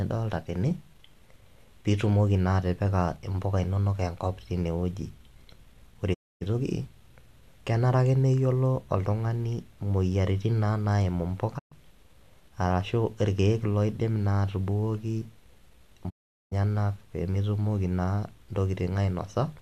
nidolita tene pee itumoki naa atipika mbuka inonok enkop teine wueji. Ore toki kenare ake neyiolo oltung`ani imoyiaritin naa naimu imbuka arashu ilkiek loidim naa atubukoki enyenak pee metumoki naa intokitin ainosa.